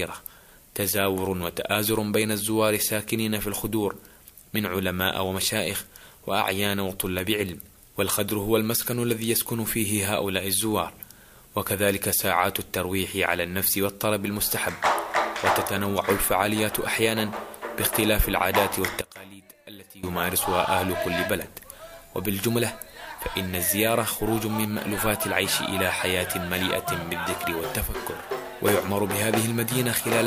تزاور وتآزر بين الزوار الساكنين في الخدور من علماء ومشائخ وأعيان وطلاب علم والخدر هو المسكن الذي يسكن فيه هؤلاء الزوار وكذلك ساعات الترويح على النفس والطلب المستحب وتتنوع الفعاليات أحيانا باختلاف العادات والتقاليد التي يمارسها أهل كل بلد وبالجملة فإن الزيارة خروج من مألوفات العيش إلى حياة مليئة بالذكر والتفكر ويعمر بهذه المدينة خلال